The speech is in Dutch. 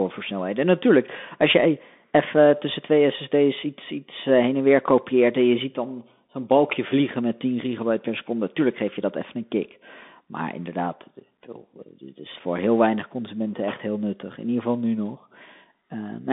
doorversnelheid. En natuurlijk, als jij even tussen twee SSD's iets, iets eh, heen en weer kopieert en je ziet dan zo'n balkje vliegen met 10 gigabyte per seconde, tuurlijk geef je dat even een kick. Maar inderdaad, het eh, is voor heel weinig consumenten echt heel nuttig. In ieder geval nu nog. Eh, maar